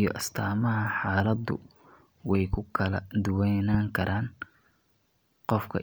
iyo astaamaha xaaladdu way ku kala duwanaan karaan qof